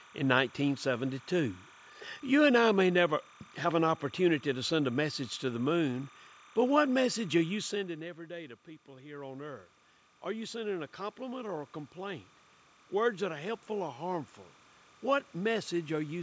in 1972. You and I may never have an opportunity to send a message to the moon, but what message are you sending every day to people here on Earth? Are you sending a compliment or a complaint? Words that are helpful or harmful? What message are you